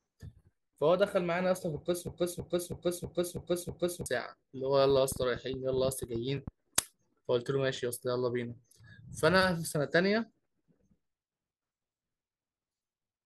فهو دخل معانا اصلا في القسم ساعه اللي هو يلا يا اسطى رايحين يلا يا اسطى جايين فقلت له ماشي يا اسطى يلا بينا فانا في سنه تانية